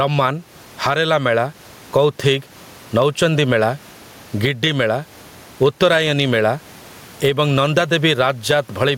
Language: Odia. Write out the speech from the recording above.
ରମ୍ମାନ୍, ହାରେଲା ମେଳା, କୌଥିଗ୍, ନୌଚନ୍ଦୀ ମେଳା, ଗିଡ୍ଡି ମେଳା, ଉତ୍ତରାୟନୀ ମେଳା ଏବଂ ନନ୍ଦା ଦେବୀ ରାଜ୍ ଯାତ୍ ଭଳି